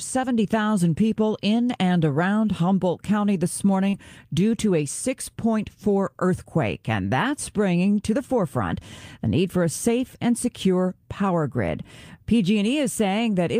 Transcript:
70,000 people in and around Humboldt County this morning due to a 6.4 earthquake. And that's bringing to the forefront the need for a safe and secure power grid. PG&E is saying that it